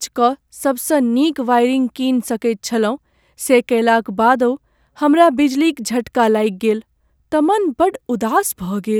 कऽ सबसँ नीक वायरिंग कीनि सकैत छलहुँ से कयलाक बादहु हमरा बिजलीक झटका लागि गेल तँ मन बड़ उदास भऽ गेल।